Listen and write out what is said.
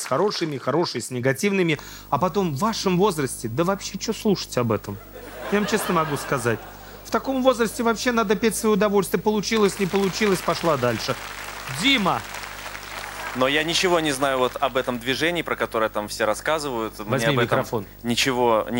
с хорошими, хорошие с негативными, а потом в вашем возрасте, да вообще, что слушать об этом? Я вам честно могу сказать. В таком возрасте вообще надо петь свое удовольствие. Получилось, не получилось, пошла дальше. Дима, но я ничего не знаю вот об этом движении, про которое там все рассказывают. Возьми мне об этом ничего не